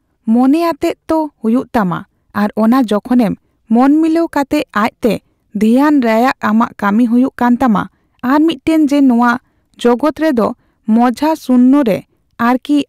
ᱢᱚᱱᱮ ᱟᱛᱮᱜ ᱛᱳ ᱦᱩᱭᱩᱜ ᱛᱟᱢᱟ ᱟᱨ ᱚᱱᱟ ᱡᱚᱠᱷᱚᱱᱮᱢ ᱢᱚᱱᱢᱤᱞᱟᱹᱣ ᱠᱟᱛᱮᱜ ᱟᱪᱛᱮ ᱫᱷᱭᱮᱭᱟᱱ ᱨᱟᱭᱟᱜ ᱟᱢᱟᱜ ᱠᱟᱹᱢᱤ ᱦᱩᱭᱩᱜ ᱠᱟᱱ ᱛᱟᱢᱟ ᱟᱨ ᱢᱤᱫᱴᱮᱱ ᱡᱮ ᱱᱚᱣᱟ ᱡᱚᱜᱚᱛ ᱨᱮᱫᱚ ᱢᱚᱡᱦᱟ ᱥᱩᱱᱭᱚ ᱨᱮ ᱟᱨᱠᱤ